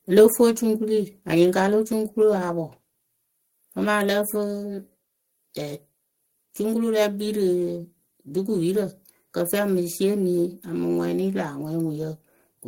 lóo fuu o cuŋkului anyɩŋkaa lo ocukuluwǝ a pɔ amaa ǝ lǝ́ǝ fɨɨ, cukulu rɛ e kpii rɨ dukupirǝ kɨ ǝ fɨ emɨ yeemi a mɨ ŋwɛnɩ lä aŋwɛɛŋuŋyǝ ko